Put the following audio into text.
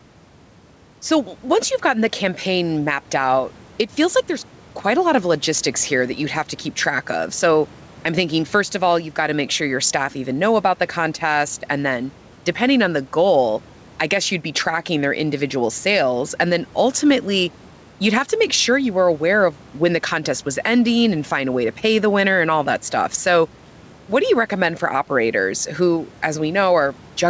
So once you've gotten the campaign mapped out, it feels like there's quite a lot of logistics here that you'd have to keep track of. So I'm thinking, first of all, you've got to make sure your staff even know about the contest. And then, depending on the goal, I guess you'd be tracking their individual sales. And then ultimately, you'd have to make sure you were aware of when the contest was ending and find a way to pay the winner and all that stuff. So, what do you recommend for operators who, as we know, are